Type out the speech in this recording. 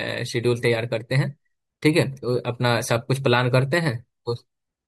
schedule तैयार करते हैं ठीक है तो अपना सब कुछ प्लान करते हैं तो